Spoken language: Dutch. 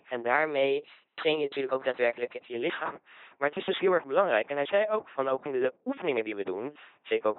En daarmee train je natuurlijk ook daadwerkelijk je lichaam. Maar het is dus heel erg belangrijk. En hij zei ook van ook in de oefeningen die we doen, zeker ook